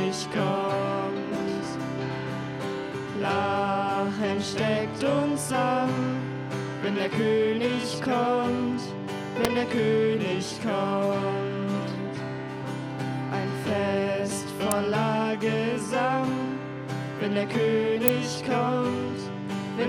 kommt. Lachen steckt uns an, wenn der König kommt, wenn der König kommt. Ein Fest voller Gesang, wenn der König kommt, wenn